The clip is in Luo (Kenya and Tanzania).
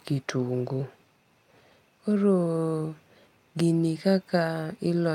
kitungu. Koro gini kaka